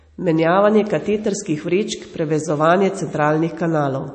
Menjavanje katetrskih vrečk, prevezovanje centralnih kanalov.